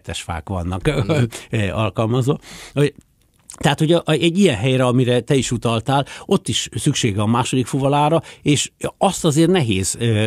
kettes fák vannak mm. alkalmazva, tehát, hogy egy ilyen helyre, amire te is utaltál, ott is szüksége a második fuvalára, és azt azért nehéz ö,